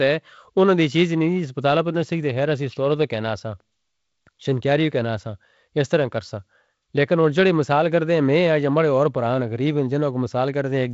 ہیں، انہوں نے چیز انیج ہسپتالہ بدھنا سکدے ہیں، ہم سٹوروں تو کہناساں، شنکیرے تو کہناساں، اس طرح کرساں۔ لیکن انہوں نے جو مثال کر رہے ہیں، میں یا جمانے اور پرانے غریب ہیں، جنہوں کو مثال کر رہے ہیں، ایک